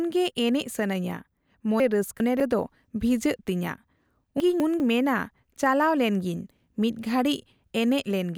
ᱩᱱ ᱜᱮ ᱮᱱᱮᱡ ᱥᱟᱱᱟᱹᱧᱟ ᱢᱚᱱᱮ ᱜᱮ ᱨᱟᱹᱥᱠᱟᱹ ᱫᱚ ᱵᱷᱤᱡᱟᱹᱜ ᱛᱤᱧᱟᱹ, ᱩᱱᱜᱮ ᱢᱮᱱᱟ ᱪᱟᱞᱟᱣ ᱞᱮᱱ ᱜᱤᱧ ᱢᱤᱜᱜᱷᱟᱲᱤᱡ ᱮᱱᱮᱡ ᱞᱮᱱ